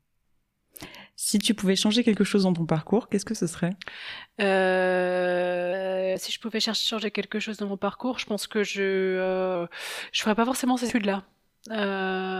Si tu pouvais changer quelque chose dans ton parcours, qu'est-ce que ce serait euh, Si je pouvais changer quelque chose dans mon parcours, je pense que je euh, je ferais pas forcément ces études-là. Euh...